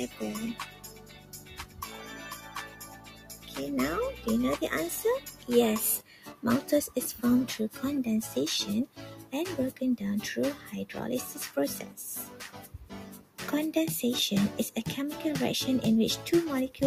together. Okay, now do you know the answer? Yes, maltose is formed through condensation and broken down through hydrolysis process. Condensation is a chemical reaction in which two molecules